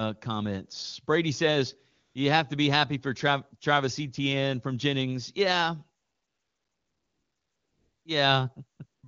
comments? Brady says you have to be happy for Travis Etienne from Jennings. Yeah, yeah,